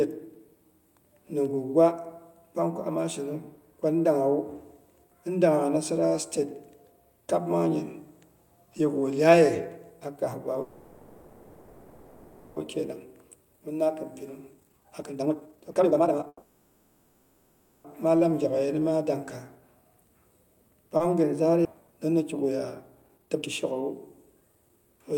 ningu gwapang ko ama shenong ko ndanghawu: ndangha nasarawa state, kab mang nyin yegu lyaiye a kaagwawu kenang. Minna kɨn pinung akɨn dangyet,